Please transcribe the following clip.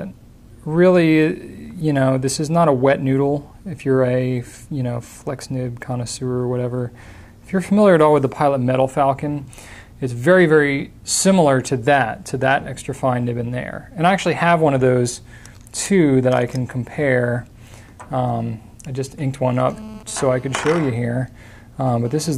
really you know, this is not a wet noodle. If you're a, you know, flex nib connoisseur or whatever, if you're familiar at all with the Pilot Metal Falcon, it's very, very similar to that, to that extra fine nib in there. And I actually have one of those two that I can compare. Um, I just inked one up so I could show you here. Um, but this is